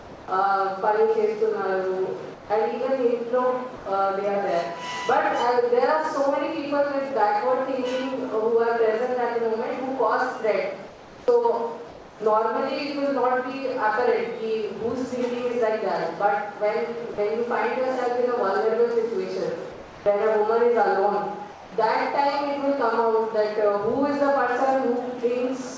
pani chestunaru, and even intro, uh, they are there. But uh, there are so many people with backward thinking who are present at the moment who cause threat. So normally it will not be apparent ki whose thinking is like that. But when, when you find yourself in a vulnerable situation, when a woman is alone, that time it will come out that uh, who is the person who thinks